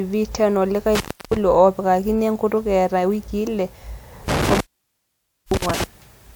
10 olikae lepolio opikakini enkutuk eeta iwikii ile,